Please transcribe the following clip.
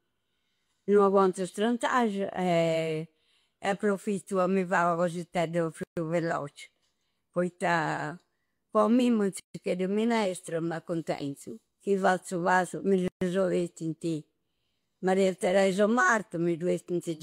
no aguantu a strantascia. Approfittu a mi fai ua cosittedda pru vellocci. Poitta, po a mimma, u ziccheddu e minestra e m'accuntentu. Chi fattu, fattu, mi dusu ettinti Maria Teresa o Marta, mi du ettinti